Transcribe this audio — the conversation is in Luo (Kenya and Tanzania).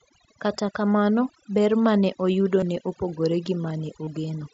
Kata kamano, ber ma ne oyudo ne opogore gi ma ne ogeno.